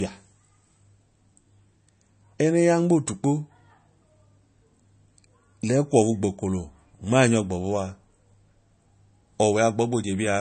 bia ẹno yan nmotukpo lẹyi kwọwu gbokolo nmainyọ gbọbu aa, ọwẹ gbọọ gboo je bia